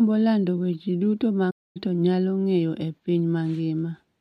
lando weche duto ma ng'ato nyalo ng'eyo e piny mangima